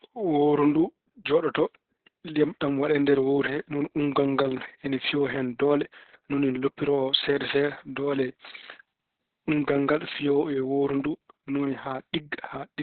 Wowru ndu jooɗoto liyam ɗam waɗe e nder wowru he, ni woni ungal ngal ina fiyo hen doole, ni woni loppiroo seeɗa seeɗa. Doole ungal ngal fiyo e wowru ndu, ni woni haa ɗigga,